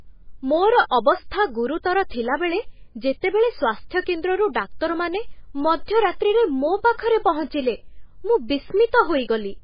ମୋର ଅବସ୍ଥା ଗୁରୁତର ଥିଲାବେଳେ ଯେତେବେଳେ ସ୍ୱାସ୍ଥ୍ୟକେନ୍ଦ୍ରରୁ ଡାକ୍ତରମାନେ ମଧ୍ୟରାତ୍ରିରେ ମୋ ପାଖରେ ପହଞ୍ଚିଲେ, ମୁଁ ବିସ୍ମିତ ହୋଇଗଲି।